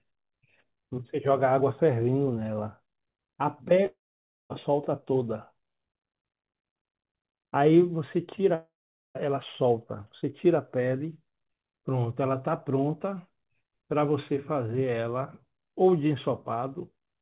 você joga água fervendo nela. A pele solta toda. Aí você tira ela solta. Você tira a pele, pronto, ela está pronta para você fazer ela ou de ensopado